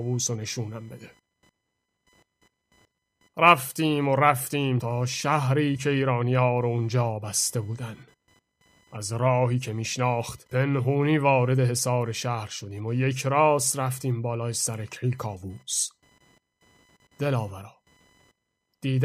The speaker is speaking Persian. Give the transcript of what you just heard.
و نشونم بده رفتیم و رفتیم تا شهری که ایرانیا رو اونجا بسته بودن از راهی که میشناخت پنهونی وارد حصار شهر شدیم و یک راست رفتیم بالای سر کیکاووس دلاورا دیدن